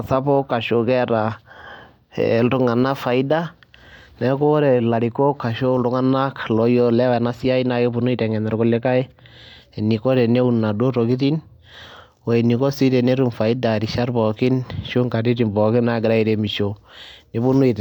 sapuk ashu keeta iltung'anak faida. Neeku ore ilarikok ashu iltung'anak loiyo oielewa ena siai naake eponu aiteng'en irkulikai teniko teneun inaduo tokitin wo eniko sii tenetum faida rishat pookin ashu nkatitin pookin naagira airemisho neponu